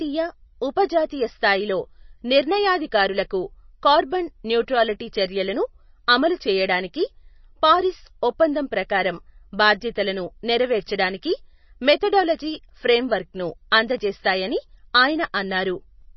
ఉప జాతీయ స్థాయిలో నిర్ణయాధికారులకు కార్బన్ న్యూట్రాలిటీ చర్యలను అమలు చేయడానికి, పారిస్ ఒప్పందం ప్రకారం బాధ్యతలను నెరవేర్చడానికి మెథడాలజీ ఫ్రేమ్వర్క్ను అందజేస్తాయని ఆయన అన్నారు.